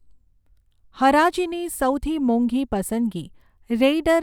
હરાજીની સૌથી મોંઘી પસંદગી રેઈડર